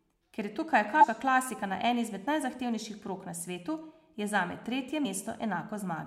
Ker je to kajakaška klasika na eni izmed najzahtevnejših prog na svetu, je zame tretje mesto enako zmagi.